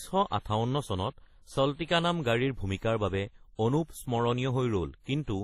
১৯৫৮ চনত চলতী কা নাম গাড়ী ৰ ভূমিকাৰ বাবে অনুপ স্মৰণীয় হৈ ৰ’ল, কিন্তু